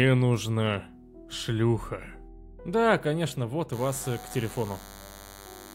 нужна шлюха. Да, конечно, вот вас э, к телефону.